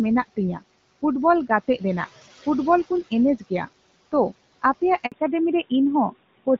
ᱢᱮᱱᱟᱜ ᱛᱤᱧᱟ ᱯᱷᱩᱴᱵᱚᱞ ᱜᱟᱛᱮᱜ ᱨᱮᱱᱟᱜ, ᱯᱷᱩᱴᱵᱚᱞ ᱠᱚᱧ ᱮᱱᱮᱡ ᱜᱮᱭᱟ᱾ ᱛᱳ ᱟᱯᱮᱭᱟᱜ ᱮᱠᱟᱰᱮᱢᱤᱨᱮ ᱤᱧᱦᱚᱸ